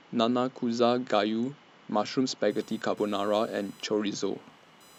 Nanakusa Gayu Mushroom Spaghetti Carbonara and Chorizo